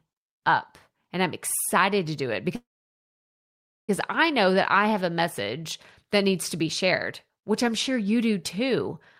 up. And I'm excited to do it because I know that I have a message that needs to be shared, which I'm sure you do too.